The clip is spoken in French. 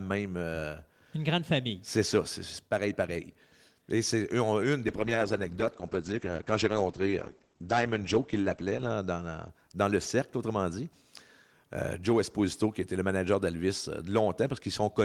même. Euh, une grande famille. C'est ça, c'est pareil, pareil. Et c'est une, des premières anecdotes qu'on peut dire que, quand j'ai rencontré euh, Diamond Joe, qui l'appelait dans, le cercle, autrement dit. Euh, Joe Esposito, qui était le manager d'Elvis de longtemps, parce qu'ils sont